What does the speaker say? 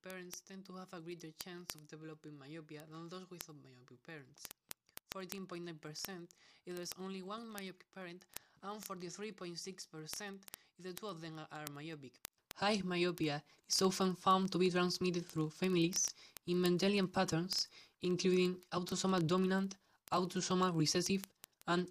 parents tend to have a greater chance of developing myopia than those without myopic parents. 14.9% if there's only one myopic parent, and 43.6% if the two of them are myopic. High myopia is often found to be transmitted through families in Mendelian patterns, including autosomal dominant, autosomal recessive, and